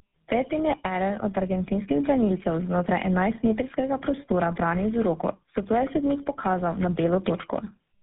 Pred tem je eden od argentinskih branilcev znotraj enajstmetrskega prostora branil z roko, zato je sodnik pokazal na belo točko.